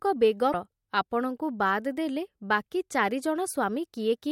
ବେଗମଙ୍କର ଆପଣଙ୍କୁ ବାଦ୍ ଦେଲେ ବାକି ଚାରି ଜଣ ସ୍ୱାମୀ କିଏ କିଏ ।